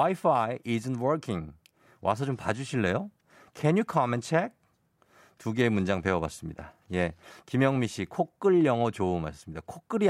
Wi-Fi isn't working. 와서 좀 봐주실래요? Can you come and check? 두 개의 문장 배워봤습니다. 예. 김영미 씨, 코끌 영어 좋음하셨습니다. 코끌이